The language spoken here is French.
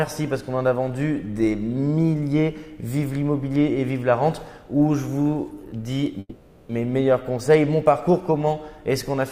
merci parce qu'on en a vendu des milliers. Vive l'immobilier et vive la rente, où je vous dis mes meilleurs conseils, mon parcours, comment est-ce qu'on a